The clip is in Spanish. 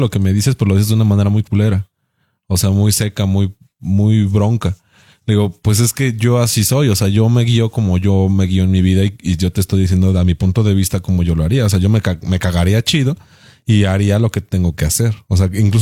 lo que me dices, pero lo dices de una manera muy culera. O sea, muy seca, muy, muy bronca. Digo, pues es que yo así soy, o sea, yo me guío como yo me guío en mi vida y, yo te estoy diciendo a mi punto de vista como yo lo haría. O sea, yo me, me, cagaría chido y haría lo que tengo que hacer. O sea, incluso